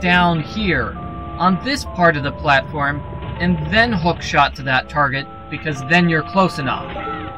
down here, on this part of the platform, and then hook shot to that target, because then you're close enough.